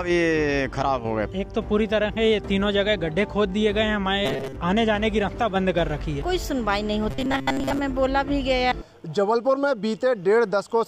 ये खराब हो गए एक तो पूरी तरह से ये तीनों जगह गड्ढे खोद दिए गए हैं हमारे आने जाने की रास्ता बंद कर रखी है कोई सुनवाई नहीं होती नगर निगम में बोला भी गया जबलपुर में बीते डेढ़ दशकों